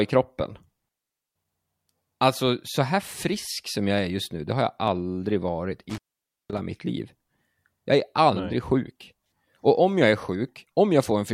i kroppen. Alltså, så här frisk som jag är just nu, det har jag aldrig varit i mitt liv. Jag är aldrig Nej. sjuk. Och om jag är sjuk, om jag får en